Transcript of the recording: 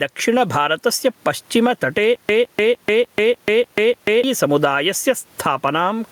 दक्षिणभारतस्य पश्चिमतटे पारसीसमुदायस्य स्थापनां